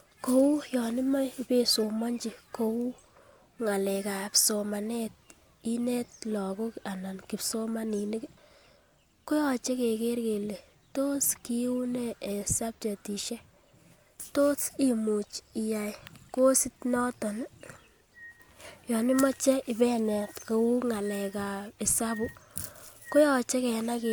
kou yon imoi ibesimonchi kou ngalekab somenet inet lokok anan kipsomaninik koyoche kegee kele tos kiunee en subjetishek tos imuch iyai kosit noton nii yon imoche inendet kou ngalekab isabu koyoche kenai